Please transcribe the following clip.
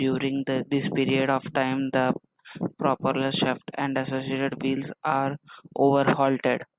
During this period of time the propeller shafting and associated wheels were overhauled.